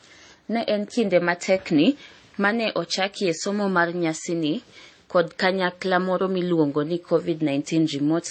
Ne en kinde matekni mane ochakie somo mar nyasani kod kanyakla moro miluongo ni Covid-19 Remote